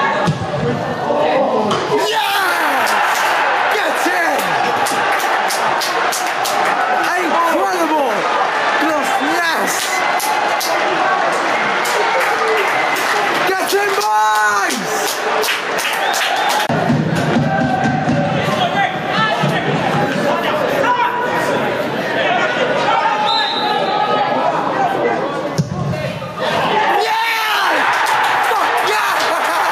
Yeah!